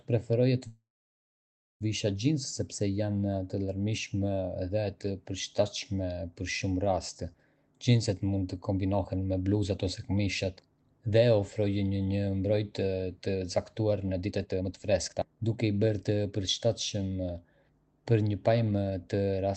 preferoja të vishja xhinse sepse janë të larmishme dhe të përshtatshme për shumë raste. Xhinset mund të kombinohen me bluzat ose këmishat, dhe ofrojnë një mbrojtje të caktuar në ditët më të freskëta, duke i bërë të përshtatshëm për një pamje të